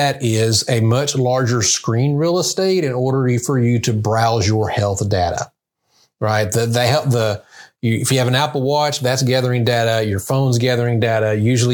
that is a much larger screen real estate in order for you to browse your health data, right? The, help the you, if you have an Apple Watch, that's gathering data. Your phone's gathering data. Usually,